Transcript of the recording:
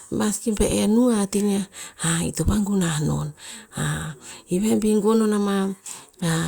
maski be eh nung a hat iniah, ito vagunah non. i veh bi gon ama